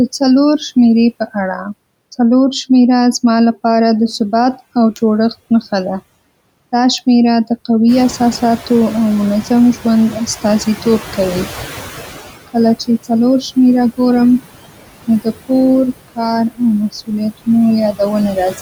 ۴ شمېرې په اړه: ۴ شمېره زما لپاره د ثبات او جوړښت نښه ده. دا شمېره د قوي اساساتو او منظم ژوند استازیتوب کوي. کله چې ۴ شمېره ګورم، نو د کور، کار او مسؤلیتونو یادونه راځي.